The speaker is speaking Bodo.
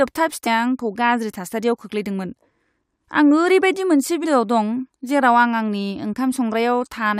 जोबथा फिथाया आंखौ गाज्रि थासारियाव खोख्लैदोंमोन। आं ओरैबायदि मोनसे बिन्दोआव दं, जेराव आं आंनि ओंखाम संग्रायाव